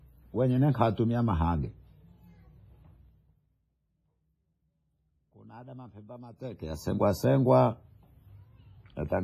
wenyenekatumiwahage kunaadapepewamàsegwasengwa